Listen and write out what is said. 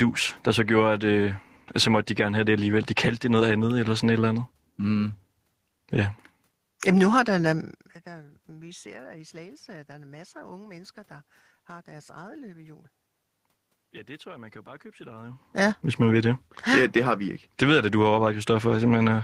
fidus, der så gjorde, at øh, så måtte de gerne have det alligevel. De kaldte det noget andet, eller sådan et eller andet. Mm. Ja. Jamen nu har der, der, der vi ser der i Slagelse, at der er masser af unge mennesker, der har deres eget løbehjul. Ja, det tror jeg. Man kan jo bare købe sit eget, jo, ja. hvis man vil det. det. Det har vi ikke. Det ved jeg, at du har overvejet, Kristoffer. Simpelthen, uh,